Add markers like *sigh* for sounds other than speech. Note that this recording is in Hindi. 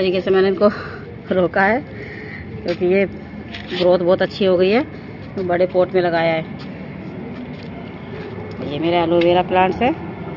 तरीके से मैंने इनको *laughs* रोका है क्योंकि तो ये ग्रोथ बहुत अच्छी हो गई है तो बड़े पोट में लगाया है ये मेरे एलोवेरा प्लांट्स है